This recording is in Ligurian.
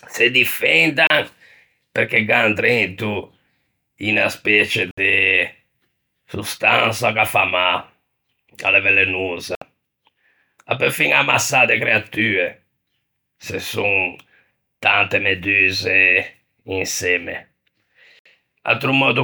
Se difendan perché gh'an drento unna specie de sostansa che a fa mâ, a l'é velenosa, a peu fiña ammassâ de creatue, se son tante meduse insemme, atro mòddo